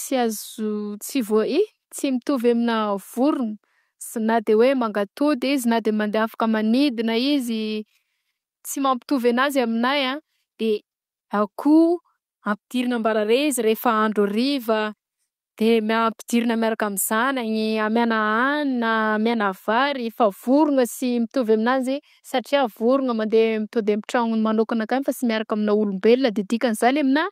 sy azo tsy vao- i- sy mitovy aminah vorona s- na de hoe mangatody izy na de mandeha afak manidina izy tsy mampitovy anazy aminahy a de akoho ampidirina ambarare izy rehefa andro ariva de mia- ampidirina miaraka amin'ny zanany amiagna hanina amiagna vary fa vorona sy mitovy aminanjy satria vorona mandeha mi to de am tragnony manokana akany fa sy miaraka amin'ny olombelona de dikan'izany aminah